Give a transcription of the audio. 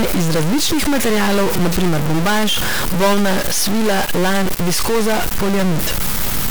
iz različnih materialov, na primer bombaž, volna, svila, lan, viskoza, poliamid.